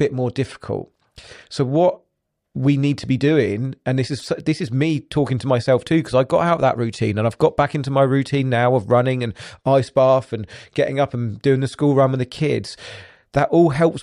bit more difficult. So, what we need to be doing and this is this is me talking to myself too because I got out of that routine and I've got back into my routine now of running and ice bath and getting up and doing the school run with the kids that all helps